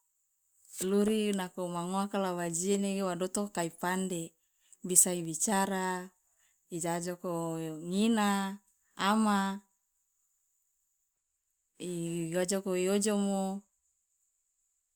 luri nako mangoaka la waje nege wa dotoko kai pande bisa ibicara ija ajoko ngina ama igajoko iojomo.